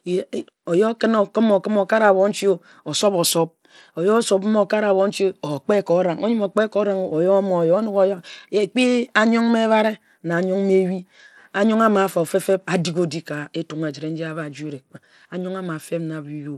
Oyi okim-okim okare abon-che-o. O-sop-o-sop oyi osop ma okare abonche. Okpe ka orang, oka kpe ka orang-o, oyor-ma oyor ekpi ayong ma ebare a kpi ma ebhi. Ayong a-ma-fo feb-feb a-dik o-di. Ka Etung ejit-re nji a-ba ji wut ayong-a-ma-feb-feb nabiyu